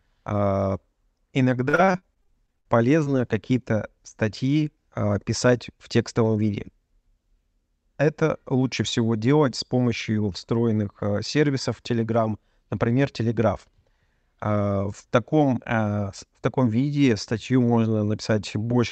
А, иногда полезно какие-то статьи а, писать в текстовом виде. Это лучше всего делать с помощью встроенных сервисов Telegram, например, Telegraph. А, в таком, а, в таком виде статью можно написать больше,